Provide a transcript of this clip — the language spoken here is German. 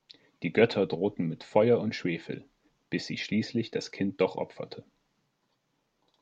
Die Götter drohten mit Feuer und Schwefel, bis sie schließlich das Kind doch opferte.